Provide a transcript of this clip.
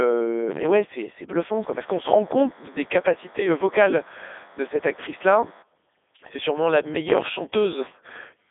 euh, mais ouais, c'est, c'est bluffant. parce qu'on se rend compte des capacités vocales de cette actrice-là. C'est sûrement la meilleure chanteuse